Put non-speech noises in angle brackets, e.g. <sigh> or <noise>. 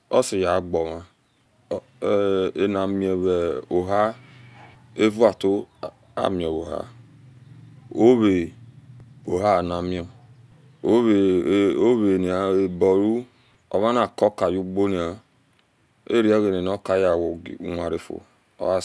oseye agoma <hesitation> animirohia evato amirhi orha ohanimi <hesitation> orha-ni abau omana kukauga ni arega ni ku ka yewnrefo oras